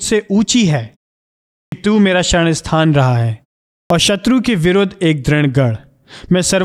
मुझसे ऊंची है तू मेरा शरण स्थान रहा है और शत्रु के विरुद्ध एक दृढ़ गढ़ मैं